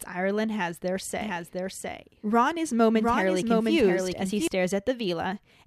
Ireland has their say. Ron is momentarily confused as he stares at the Veela,